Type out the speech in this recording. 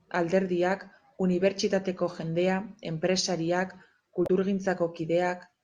alderdiak, unibertsitateko jendea, enpresariak, kulturgintzako kideak...